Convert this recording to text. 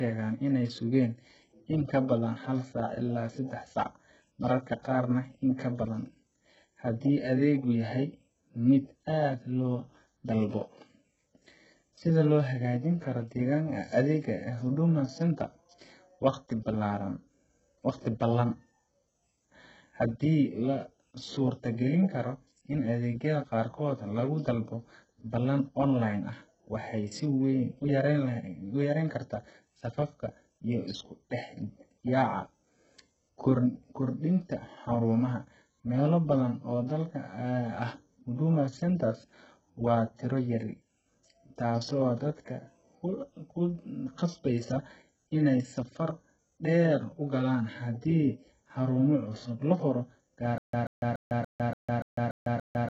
sheegeen in ay sugeen in ka badan hal saac ilaa sedax saac, mararka qaarna in ka badan, haddii adeeggu yahay mid aad loo dalbado. Sida loo hagaajin karo adeega Huduma Centre: Waqti ballan : Haddii la suurtagelin karo in adeegyada qaarkood lagu dalbado ballan online ah, waxay si weyn u yareyn kartaa safafka iyo isku dhex yaaca. Kordhinta xarumaha: Meelo badan oo dalka ah Huduma Centre waa tiro yar, taasoo dadka ku khasbeysa inay safar dheer u galaan. Haddii xarumo cusub la furo, gaar